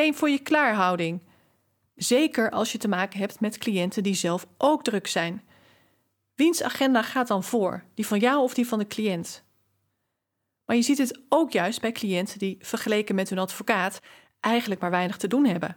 voor je klaarhouding. Zeker als je te maken hebt met cliënten die zelf ook druk zijn. Wiens agenda gaat dan voor? Die van jou of die van de cliënt? Maar je ziet het ook juist bij cliënten die, vergeleken met hun advocaat, eigenlijk maar weinig te doen hebben.